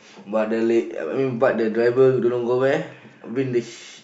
but the la~ uh I mean but the driver don't know go where I mean the sh~